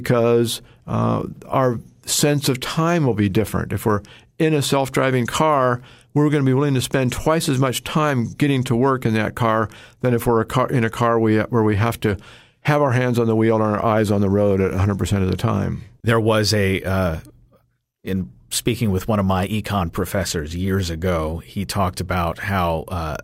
because uh, our sense of time will be different. If we're in a self driving car, we're going to be willing to spend twice as much time getting to work in that car than if we're a car, in a car we, where we have to have our hands on the wheel and our eyes on the road at 100% of the time. There was a, uh, in speaking with one of my econ professors years ago, he talked about how uh,